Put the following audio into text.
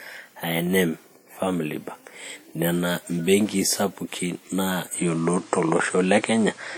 bank,I&M,family bank nena imbenkii sapuki naa yiolot tolosho le kenya